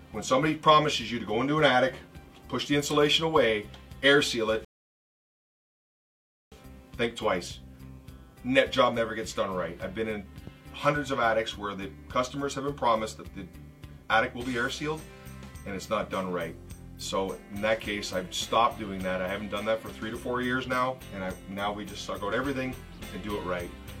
When somebody promises you to go into an attic, push the insulation away, air seal it, think twice. Net job never gets done right. I've been in hundreds of attics where the customers have been promised that the attic will be air sealed and it's not done right. So in that case, I've stopped doing that. I haven't done that for three to four years now, and I, now we just suck out everything and do it right,